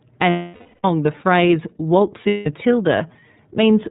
And song, the phrase waltzing Matilda means